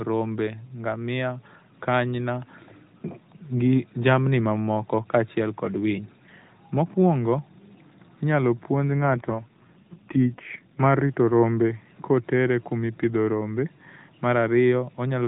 rombe, ngamia , kanyna, gi jamni mamoko kaachiel kod winy. Mokuongo inyalo puonj ng'ato tich mar rito rombe kotere kuma ipidhe rombe. Mar ariyo onyalo